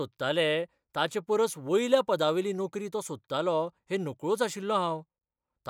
सोदताले ताचेपरस वयल्या पदावेली नोकरी तो सोदतालो हें नकळोंच आशिल्लों हांव.